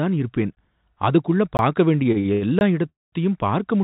தான் இருப்பேன், அதுக்குள்ள பார்க்க வேண்டிய எல்லா இடத்தையும் பார்க்க